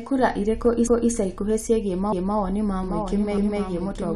kura ĩriku ica ikuhĩ ciegiĩ mawoni ma mũingĩ megiĩ Mũtongoria Trump?